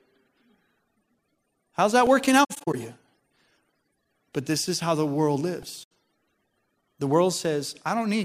How's that working out for you? But this is how the world lives. The world says, I don't need